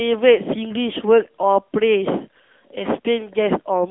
favourite Singlish word or praise explain guess or make